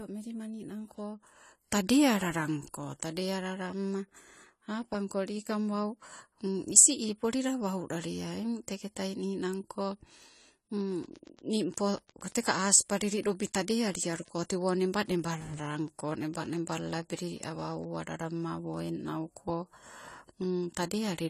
mellima ninangko tadee alalangko, tadee alalamma, apangko likang wau, isii ii pollila wau lalliea, eng tekee taii ninangko, nimpo teka aspalili lobi tadee aliauko tewoo neba neba lalanko, neba nebalalabili awa owalalamma awoo eng nauko, tadee alili